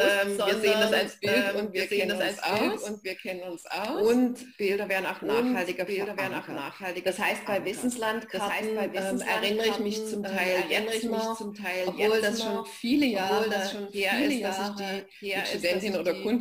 Brust, sondern ähm, wir sehen das als Bild und wir kennen uns aus und Bilder werden auch nachhaltiger verankert. Das heißt, bei Wissenslandkarten ähm, erinnere ich mich zum Teil jetzt noch, obwohl das schon viele Jahre her ist, dass ich die